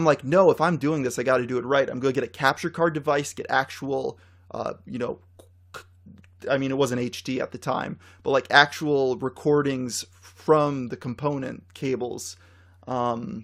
like, no, if I'm doing this, I got to do it right. I'm going to get a capture card device, get actual, uh, you know, I mean, it wasn't HD at the time, but like actual recordings from the component cables. Um,